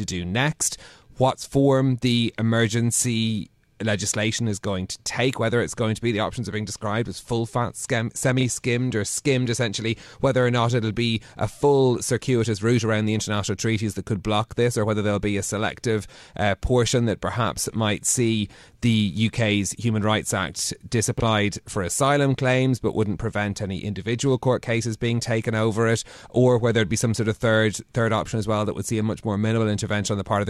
do next, what form the emergency legislation is going to take, whether it's going to be the options are being described as full fat, semi skimmed, or skimmed essentially, whether or not it'll be a full circuitous route around the international treaties that could block this, or whether there'll be a selective uh, portion that perhaps might see the UK's Human Rights Act disapplied for asylum claims but wouldn't prevent any individual court cases being taken over it, or whether it'd be some sort of third third option as well that would see a much more minimal intervention on the part of the